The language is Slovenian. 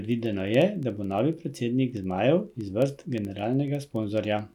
Predvideno je, da bo novi predsednik zmajev iz vrst generalnega sponzorja.